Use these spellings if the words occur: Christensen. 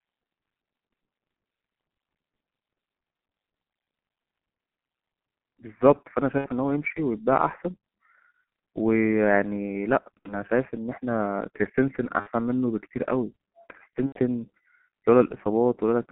بالظبط فانا شايف ان هو يمشي ويتباع احسن ويعني لا انا شايف ان احنا كريستنسن احسن منه بكتير قوي كريستنسن لولا الاصابات ولولا